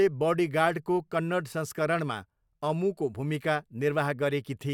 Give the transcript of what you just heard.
बडीगार्डको कन्नड संस्करणमा अम्मूको भूमिका निर्वाह गरेकी